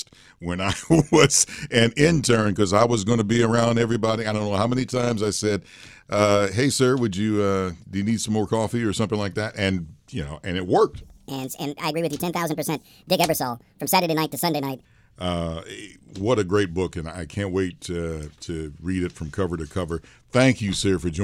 when I was an intern because I was going to be around everybody. I don't know how many times I said, uh, "Hey, sir, would you uh, do you need some more coffee or something like that?" And you know, and it worked. And and I agree with you ten thousand percent. Dick Ebersol from Saturday night to Sunday night. Uh, what a great book, and I can't wait to, to read it from cover to cover. Thank you, sir, for